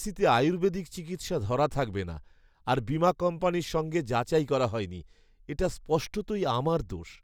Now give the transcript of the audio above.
আয়ুর্বেদিক চিকিৎসা ধরা থাকবে না, আর বীমা কোম্পানীর সঙ্গে যাচাই করা হয়নি। এটা স্পষ্টতই আমার দোষ।